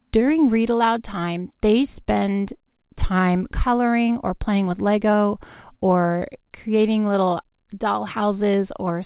During read aloud time, they spend time coloring or playing with Lego or creating little doll houses or